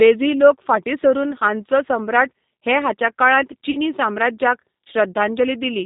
Yuezhi लोक फाटीं सरून हानचो सम्राट हे हाच्या काळांत चीनी साम्राज्याक श्रद्धांजली दिली.